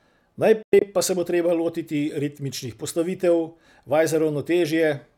Najprej pa se bo treba lotiti ritmičnih postavitev, vaj za ravnotežje ...